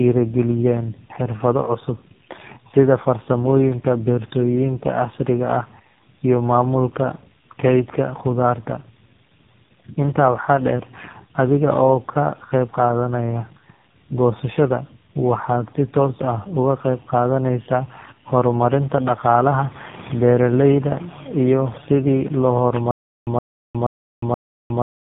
dhiirigelinaysaa xirfado cusub, sida farsamooyinka beertooyinka casriga ah iyo maamulka kaydka khudaarta. Intaa waxaa dheer, adiga oo ka qaybqaadanaya goosashada, waxaad si toos ah uga qeybqaadaneysaa horumarinta dhaqaalaha beeraleyda iyo sidii loo horumarin